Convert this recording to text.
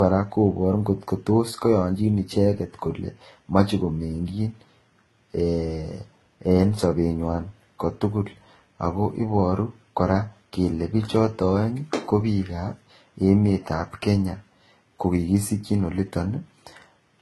koraa koboru ngot kotos koyonjin icheket kole moche komengjin ee en sobenywan kotugul ako iboru koraa kele bichoto oeng kobikab emetab Kenya kokikisikyin olito